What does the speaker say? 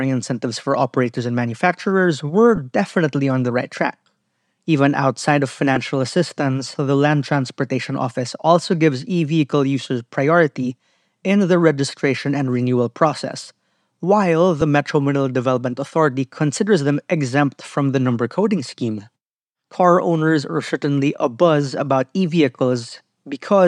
incentives for operators and manufacturers, we're definitely on the right track. Even outside of financial assistance, the Land Transportation Office also gives e vehicle users priority in the registration and renewal process while the Metro Manila Development Authority considers them exempt from the number coding scheme. Car owners are certainly abuzz about e vehicles because